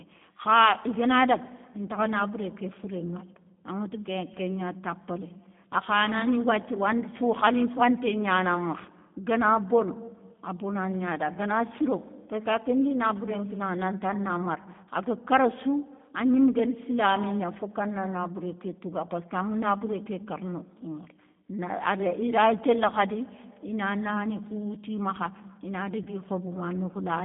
kha igana daga intakha nabouré ké fouré ŋala, aŋatou ké ké gna tapalé, a kha nagni wathia wandé fo khalifanté gnana makha, gana bono, a bona gna da gana siro, parké a kendi nabouré nkinaŋa nanta na mara, a ga kara sou a gnimé gani silami gna, fokana nabouré ké touga, parkama nabouré ké kara nokhou ntou, i raya télé khadi i na nani kou wouti makha i na dagui khobo ma nokhou